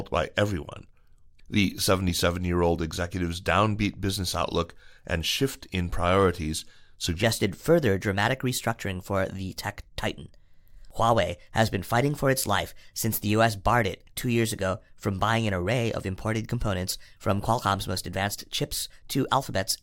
by everyone. The 77 year old executive's downbeat business outlook and shift in priorities suggested further dramatic restructuring for the tech titan. Huawei has been fighting for its life since the U.S. barred it two years ago from buying an array of imported components from Qualcomm's most advanced chips to Alphabet's